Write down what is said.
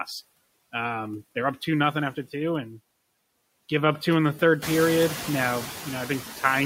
Um, they're up two nothing after two and give up two in the third period. Now, you know, I think the tying